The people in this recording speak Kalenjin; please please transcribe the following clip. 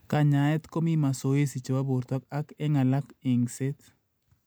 Kanyaeet komii masoesi chebo borto ak eng' alak eng'seet